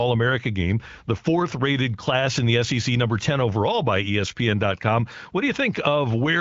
All America game, the fourth rated class in the SEC, number 10 overall by ESPN.com. What do you think of where